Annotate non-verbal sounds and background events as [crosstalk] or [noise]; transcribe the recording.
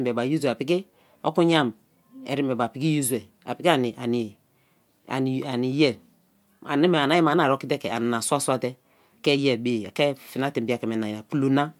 bebe a use ba. a piki okuyam eyem bebe a piki use wer a piki ani [hesitation] ye. ani me. ai ma ani ari oki te ke ani sua sun te ke ye bei ye. a ki fina te mbraka ye. pulona